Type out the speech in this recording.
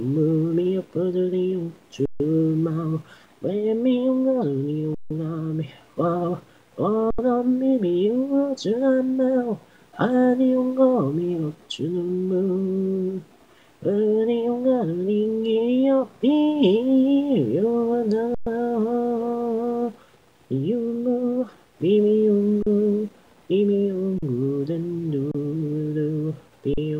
물이요 부들이용 주마오 외미용은 은이용함이 와오 원엄미미용어 주안마오 아니용어 미옥 주눈물 은이용은 은이용